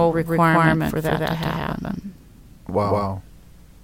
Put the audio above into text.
requirement for that to happen. Wow.